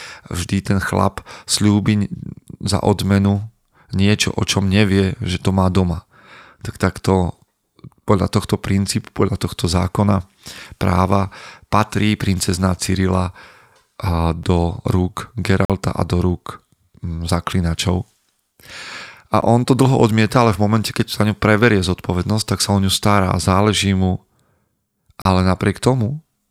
vždy ten chlap slúbi za odmenu niečo, o čom nevie, že to má doma. Tak takto podľa tohto princípu, podľa tohto zákona práva patrí princezná Cyrila do rúk Geralta a do rúk mm, zaklinačov. A on to dlho odmieta, ale v momente, keď sa ňu preverie zodpovednosť, tak sa o ňu stará a záleží mu ale napriek tomu